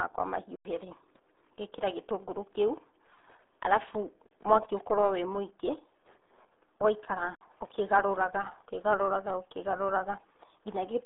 makwa mahiũhe-rĩ, ngekĩra gĩtũngũrũ kĩu, alafu mwaki ũkorwo wĩ mũingĩ, ũgaikara ũkĩgarũraga, ũkĩgarũraga, ũkĩgarũraga kinya